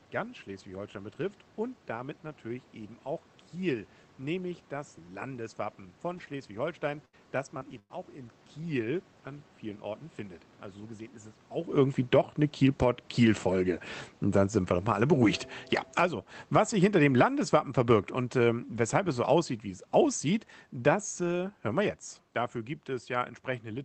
ganz Schleswig-Holstein betrifft und damit natürlich eben auch Kiel, nämlich das Landeswappen von Schleswig-Holstein, das man eben auch in Kiel an vielen Orten findet. Also so gesehen ist es auch irgendwie doch eine Kielport-Kiel-Folge. Und dann sind wir doch mal alle beruhigt. Ja, also, was sich hinter dem Landeswappen verbirgt und ähm, weshalb es so aussieht, wie es aussieht, das äh, hören wir jetzt. Dafür gibt es ja entsprechende